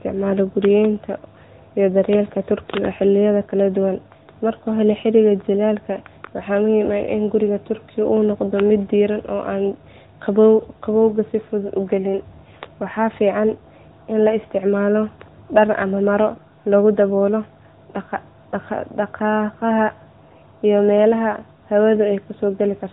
isticmaalo guriyeynta iyo daryeelka turkiga xilliyada kala duwan. Marka hore xilliga jiilaalka waxaa muhiim ah in guriga turkigu uu noqdo mid diiran oo aan qabowga si fudud u gelin. Waxaa fiican in la isticmaalo dhar ama maro lagu daboolo daaqadaha iyo meelaha hawadu ka soo gali